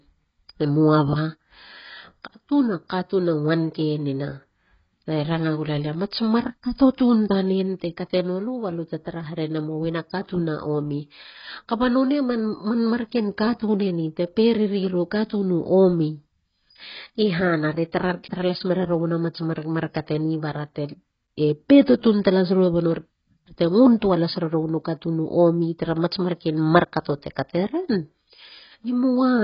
Emoa ba. a katun e wankenina mats mar kato tun tanen ta kate nolu balute tara herenemowen a katun a omi kuba nonei u man marken katun eni te perira u katun u omi. E hana. re tara las mererowien a mats markate ni? Bara te peto tun talasiro? Banori te nguntoa las rerowien u katun u omi. tara mats marken markato te kuteren. e moa.